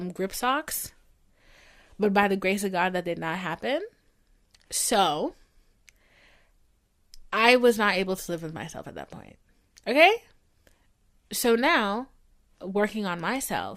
grip socks. But by the grace of God, that did not happen. So, I was not able to live with myself at that point. Okay? So now, working on myself,